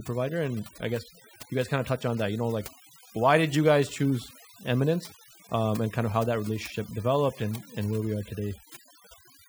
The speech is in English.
provider, and I guess you guys kind of touch on that. You know, like why did you guys choose Eminence, um, and kind of how that relationship developed and and where we are today